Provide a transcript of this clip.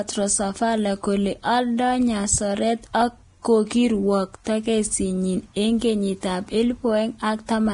Contostavlos kole aldoi nyasoret ak kogiwirto kesinyi eng kenyit ab elibu aeng ak taman